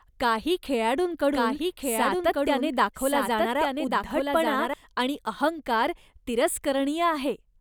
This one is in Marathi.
काही खेळाडूंकडून सातत्याने दाखवला जाणारा उद्धटपणा आणि अहंकार तिरस्करणीय आहे.